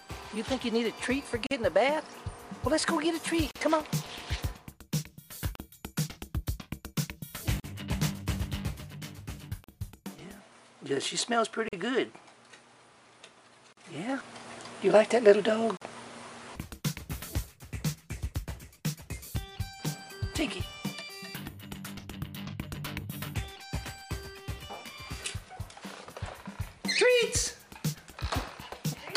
You think you need a treat for getting a bath? Well, let's go get a treat. Come on. Yeah, she smells pretty good. Yeah. You like that little dog? Take it. Treats!